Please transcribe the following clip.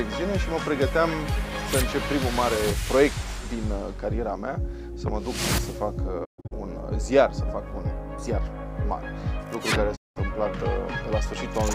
televiziune și mă pregăteam să încep primul mare proiect din uh, cariera mea, să mă duc să fac uh, un ziar, să fac un ziar mare. Lucru care întâmplat la sfârșitul anului